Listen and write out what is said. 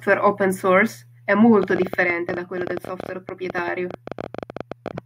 open source è molto differente da quello del software proprietario.